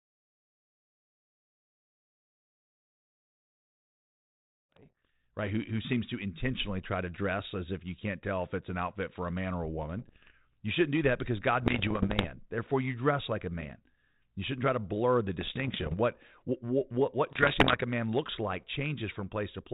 generally like David on on Schitt's Creek, S C H I T T S, by the way, right? Who, who seems to intentionally try to dress as if you can't tell if it's an outfit for a man or a woman. You shouldn't do that because God made you a man. Therefore, you dress like a man. You shouldn't try to blur the distinction. What, what what what dressing like a man looks like changes from place to